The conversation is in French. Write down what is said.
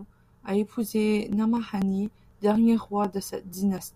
a épousé Nammahani, dernier roi de cette dynastie.